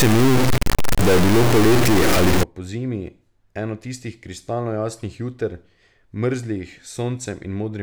mi, da je bilo poleti, ali pa pozimi, eno tistih kristalno jasnih juter, mrzlih, s soncem in modrim